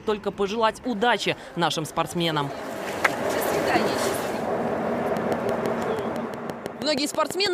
только пожелать удачи нашим спортсменам. Многие спортсмены,